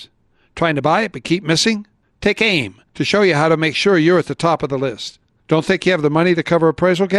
Trying to buy it but keep missing? Take AIM to show you how to make sure you're at the top of the list. Don't think you have the money to cover appraisal